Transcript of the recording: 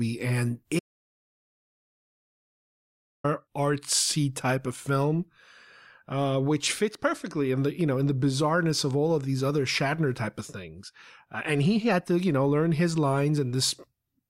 And it bizarre artsy type of film. Uh, which fits perfectly in the you know in the bizarreness of all of these other Shatner type of things, uh, and he had to you know learn his lines and this